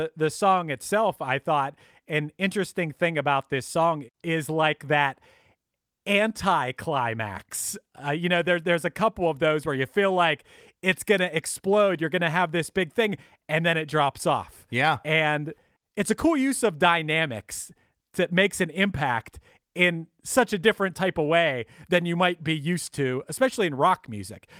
the the song itself, I thought an interesting thing about this song is like that anti-climax. Uh, you know, there, there's a couple of those where you feel like it's going to explode. You're going to have this big thing, and then it drops off. Yeah. And it's a cool use of dynamics that makes an impact in such a different type of way than you might be used to, especially in rock music.